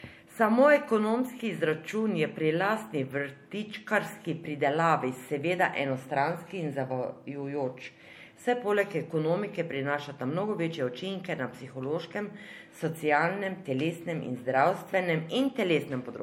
Samo ekonomski izračun je pri lastni vrtičkarski pridelavi seveda enostranski in zavajajoč, saj poleg ekonomike prinašata mnogo večje učinke na psihološkem, socialnem, telesnem in zdravstvenem in telesnem